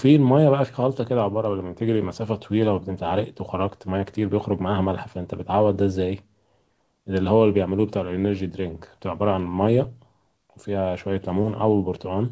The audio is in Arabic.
المية بقى في خلطة كده عبارة لما تجري مسافة طويلة وانت عرقت وخرجت مية كتير بيخرج معاها ملح فانت بتعوض ده ازاي؟ ده اللي هو اللي بيعملوه بتاع الانرجي درينك بتبقى عبارة عن مية وفيها شوية ليمون أو برتقال